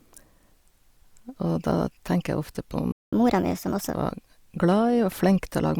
Og da tenker jeg ofte på mora mi som også var glad i, og flink til, å lage